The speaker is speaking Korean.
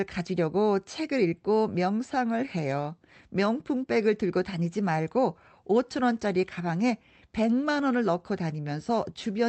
가지려고 책을 읽고 명상을 해요. 명품백을 들고 다니지 말고 5천원짜리 가방에 100만 원을 넣고 다니면서 주변